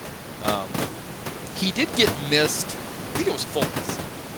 Um, he did get missed. I think it was Foles.